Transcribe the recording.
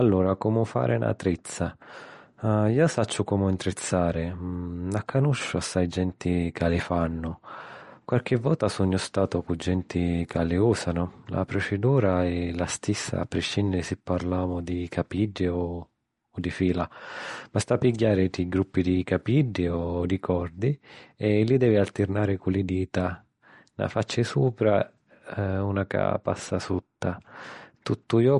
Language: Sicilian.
Jo sacciu comu 'ntrizzari. Nun'accanusciu assài genti ca li fannu. Quarchi vota sugnu statu cu genti ca li usanu. La procidura è la stissa a priscinniri si parlamu di capiddi o di fila. Basta pigghiari tri gruppi di capiddi o di cordi e li devi altirnari cu li dita, na facci supra una ca passa sutta. Tuttu u jocu